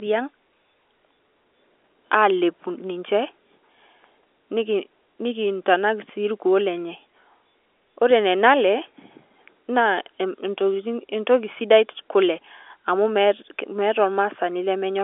ntariang' alepu ninche nikintanak sii irkuo lenye. Ore nena ale naa entoki sidai kule, amuu meeta ormasaani lemenyorr